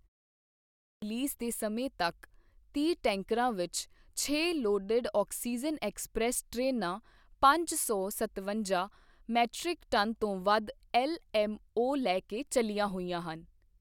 Release ਦੇ ਸਮੇਂ ਤੱਕ, ਤੀਹ ਟੈਂਕਰਾਂ ਵਿੱਚ ਛੇ ਲੋਡਡ ਆਕਸੀਜਨ ਐਕਸਪ੍ਰੈੱਸ ਟ੍ਰੇਨਾਂ ਪੰਜ ਸੌ ਸਤਵੰਜਾ ਮੀਟ੍ਰਿਕ ਟਨ ਤੋਂ ਵੱਧ ਐੱਲਐੱਮਓ ਲੈ ਕੇ ਚੱਲੀਆਂ ਹੋਈਆਂ ਹਨ।